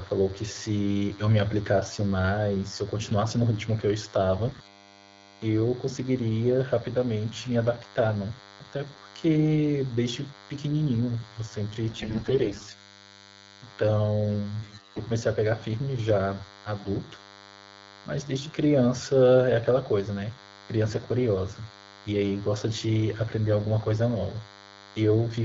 falou que se eu me aplicasse mais, se eu continuasse no ritmo que eu estava, eu conseguiria rapidamente me adaptar, né? Até porque desde pequenininho eu sempre tive interesse. Então, eu comecei a pegar firme já adulto, mas desde criança é aquela coisa, né? Criança é curiosa e aí gosta de aprender alguma coisa nova. eu